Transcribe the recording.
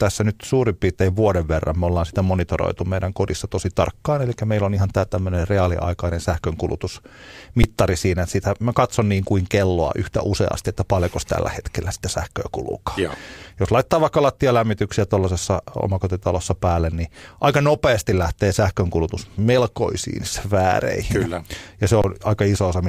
tässä nyt suurin piirtein vuoden verran me ollaan sitä monitoroitu meidän kodissa tosi tarkkaan, eli meillä on ihan tämä tämmöinen reaaliaikainen sähkönkulutusmittari siinä, että sitä mä katson niin kuin kelloa yhtä useasti, että paljonko tällä hetkellä sitä sähköä kuluukaan. Joo. Jos laittaa vaikka lattialämmityksiä tuollaisessa omakotitalossa päälle, niin aika nopeasti lähtee sähkönkulutus melkoisiin sfääreihin. Kyllä. Ja se on aika iso osa,